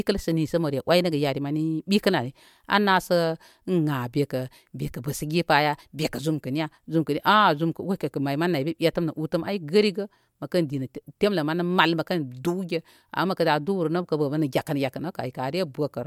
ɓikəl sə nisə mə re oynəgə yare mani ɓikən ay anasə ən a bekə bekə bəsə gi paya bekə zum kə niya aa zumkə ur kaykə may man naybi ɓetəm nə utəm gəri gə məkən di nə temlə manə mal məkən duwu ge ama məkə da duwrə məkə bə nəkə nə gekəl gekəl nəkə bə nəkə nə gekəl gekəl nəkə ay kə are bəkərə